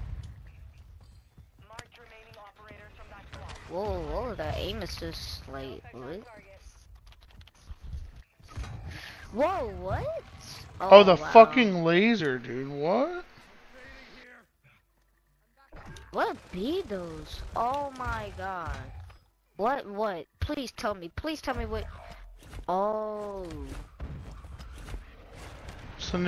Whoa, whoa, that aim just like? What? Whoa, what? Oh, oh the wow. fucking laser, dude. What? What be those? Oh my god. What? What? Please tell me. Please tell me what. Oh. It's the